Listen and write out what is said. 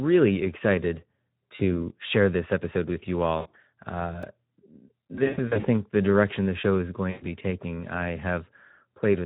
really excited to share this episode with you all. Uh, this is, I think, the direction the show is going be taking. I have played with